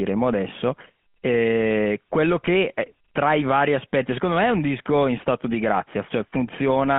adesso. Eh, quello che tra i vari aspetti, secondo me è un disco in stato di grazia, cioè funziona